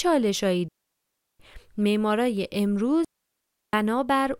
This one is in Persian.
چالشایی معمارای امروز بنابر